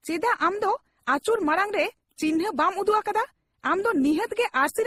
ᱪᱮᱫᱟᱜ ᱟᱢ ᱫᱚ ᱟᱹᱪᱩᱨ ᱢᱟᱲᱟᱝ ᱨᱮ ᱪᱤᱱᱦᱟᱹ ᱵᱟᱢ ᱩᱫᱩᱜ ᱟᱠᱟᱫᱟ? ᱟᱢ ᱫᱚ ᱱᱤᱦᱟᱹᱛ ᱜᱮ ᱟᱨᱥᱤᱨᱮᱢ